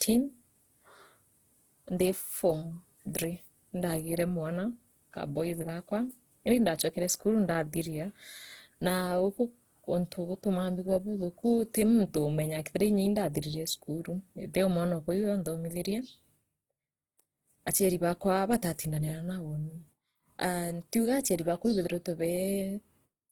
ndi form 3 indagiire mwana kaboys gakwa rii ndachokere cukuru ndathiria naa u untu butu maa mbigua buuthuku ti muntu umenyaa kethira indathiririe cukuru ithe omwanokwa nwee waanthomithirie achiari baakwa batatindanira naa uni aa ntiuga achiari baakwa ibethiritwe bee